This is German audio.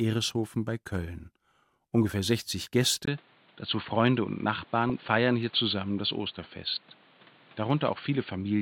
Ereshofen bei Köln. Ungefähr 60 Gäste, dazu Freunde und Nachbarn, feiern hier zusammen das Osterfest darunter auch viele Familien